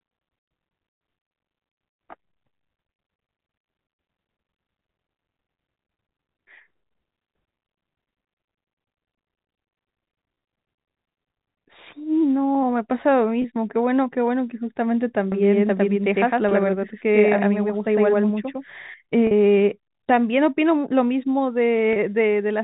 Sí, no, me pasa lo mismo. Qué bueno, qué bueno que justamente también, también tejas. La verdad es que a mí me gusta igual mucho. Eh, también opino lo mismo de, de- de las